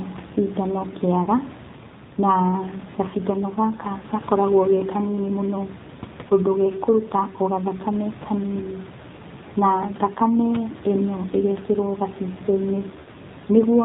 cindano kĩara, na gacindano gaka gakoragwo gekanini mũno, ũndũ gekũruta o gathakame kanini. Na, thakame ĩno ĩgekĩrwo gacicio-inĩ, nĩguo